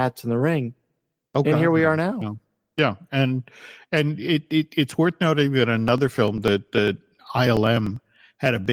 hats in the ring. Okay. Oh, and here we are now. Yeah. yeah. And and it, it it's worth noting that another film that that ILM had a big